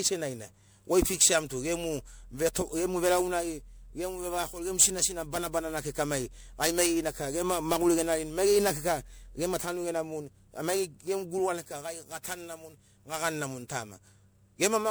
senagina goi fiksa muta gemu gemu veraunagi gemu vevagakokore gemu sina sina bana bana na kika mai gai mai geri na kika gema maguri genaririni mai geri na kika gema tanu genamoni mai gemu gurugana kika gai gatanu namoni gagani namoni tama gema